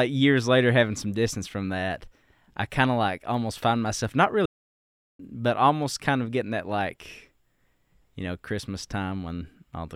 like years later, having some distance from that, I kind of like almost find myself not really but almost kind of getting that like, you know, Christmas time when all the